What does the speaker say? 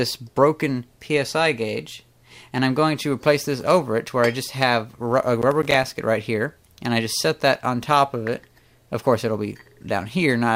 this broken PSI gauge and I'm going to replace this over it to where I just have a rubber gasket right here and I just set that on top of it. Of course, it'll be down here, not